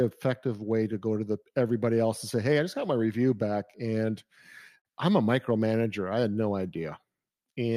effective way to go to the everybody else and say, "Hey, I just got my review back, and I'm a micromanager. I had no idea,